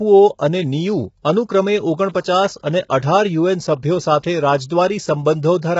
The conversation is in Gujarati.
અને નિયુ અનુક્રમે ઓગણ પચાસ અને અઢાર યુએન સભ્યો સાથે રાજદ્વારી સંબંધો